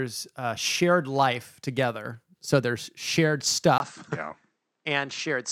there's shared life together. So there's shared stuff. Yeah. and shared